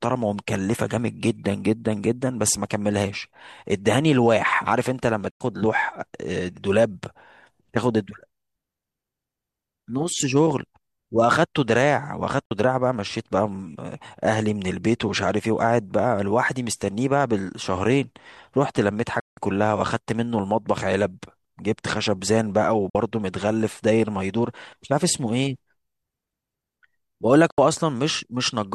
محترمه ومكلفه جامد جدا جدا جدا بس ما كملهاش ادهاني لواح عارف انت لما تاخد لوح آه، دولاب تاخد الد- نص شغل واخدته دراع واخدته دراع بقى مشيت بقى م- اهلي من البيت ومش عارف ايه وقاعد بقى لوحدي مستنيه بقى بالشهرين رحت لميت حاجتي كلها واخدت منه المطبخ علب جبت خشب زان بقى وبرضه متغلف داير ما يدور مش عارف اسمه ايه بقول لك هو اصلا مش مش نجار